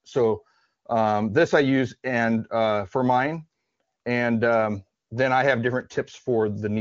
So um, this I use and uh, for mine, and um, then I have different tips for the